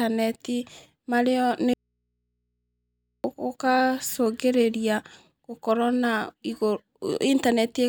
intaneti marĩo nĩ ũgacũngĩrĩria gũkorwo na intaneti